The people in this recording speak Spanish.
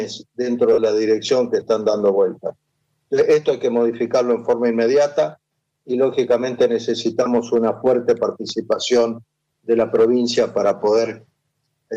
dentro la dirección que están dando vuelta. Eh, esto hay que modificarlo en forma inmediata y lógicamente necesitamos una fuerte participación de la provincia para poder